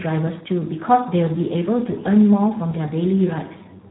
drivers too because they'll be able to earn more from their daily rides